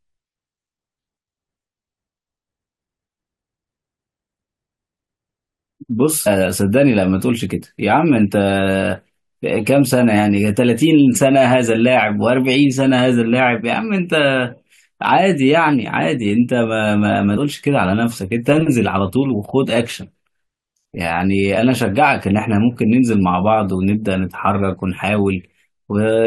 بص لا لا صدقني لا ما تقولش كده يا عم انت كام سنة يعني 30 سنة هذا اللاعب و40 سنة هذا اللاعب يا عم انت عادي يعني عادي انت ما, ما, ما تقولش كده على نفسك انت انزل على طول وخد اكشن يعني انا اشجعك ان احنا ممكن ننزل مع بعض ونبدأ نتحرك ونحاول